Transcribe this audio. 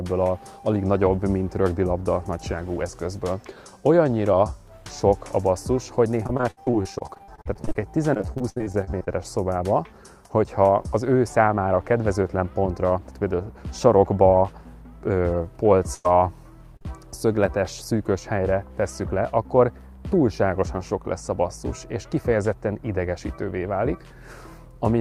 ebből a alig nagyobb, mint rögbilabda nagyságú eszközből. Olyannyira sok a basszus, hogy néha már túl sok. Tehát mondjuk egy 15-20 négyzetméteres szobába, hogyha az ő számára kedvezőtlen pontra, tehát például sarokba, polcra, szögletes, szűkös helyre tesszük le, akkor túlságosan sok lesz a basszus, és kifejezetten idegesítővé válik. Ami